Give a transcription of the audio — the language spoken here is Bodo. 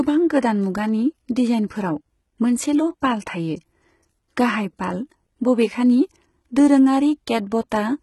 गोबां गोदान मुगानि डिजाइनफोराव मोनसेल' पाल थायो, गाहाय पाल, बबेखानि, दोरोङारि केटबटा